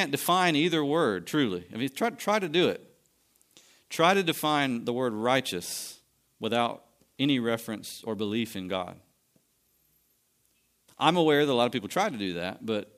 define either word truly. I mean, try, try to do it. Try to define the word righteous without any reference or belief in God. I'm aware that a lot of people try to do that, but